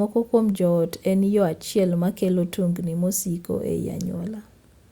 moko kuom joot en yoo achiel ma kelo tungni mosiko ei anyuola.